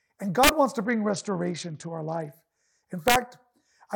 And God wants to bring restoration to our life. In fact, I